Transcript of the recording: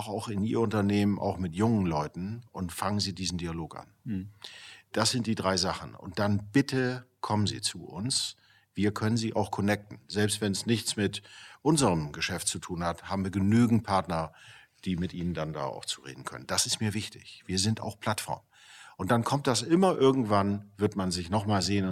auch in Ihr Unternehmen, auch mit jungen Leuten und fangen Sie diesen Dialog an. Mhm. Das sind die drei Sachen. Und dann bitte kommen Sie zu uns. Wir können Sie auch connecten. Selbst wenn es nichts mit unserem Geschäft zu tun hat, haben wir genügend Partner, die mit Ihnen dann da auch zu reden können. Das ist mir wichtig. Wir sind auch Plattform. Und dann kommt das immer irgendwann, wird man sich nochmal sehen und